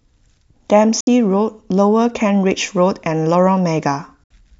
Dempsey Road Lower Kent Ridge Road and Lorong Mega